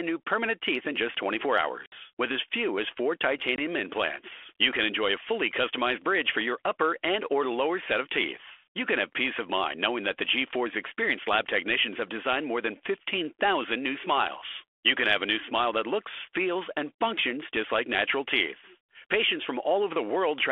new permanent teeth in just 24 hours, with as few as four titanium implants. You can enjoy a fully customized bridge for your upper and or lower set of teeth. You can have peace of mind knowing that the G4's experienced lab technicians have designed more than 15,000 new smiles. You can have a new smile that looks, feels, and functions just like natural teeth. Patients from all over the world